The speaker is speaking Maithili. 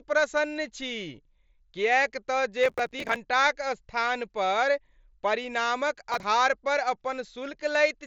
प्रसन्न छी किएक त जे प्रति घण्टाक स्थान पर परिणामक आधार पर अपन शुल्क लैत